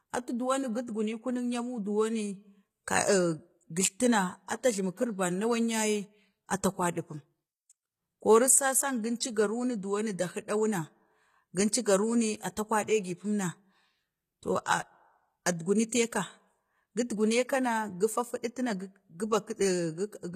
atu ɗuwan gutguni kuniək nyamin dowomin, ka ii gittina ata jlamk kirbaa nawan yaye ata kwadupum, kori sasan gincu ga rugi duwan gahiɗawuna, gunci ga runi, ata kwadagi pum na, to a adgurutika, gutguneka na kə fafuɗa tuni guba ba, gu, guba